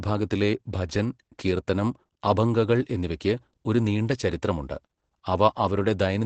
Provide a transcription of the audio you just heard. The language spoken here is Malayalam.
വിഭാഗത്തിലെ ഭജൻ, കീർത്തനം, അഭംഗകൾ എന്നിവയ്ക്ക് ഒരു നീണ്ട ചരിത്രമുണ്ട്, അവ അവരുടെ ദൈനംദിന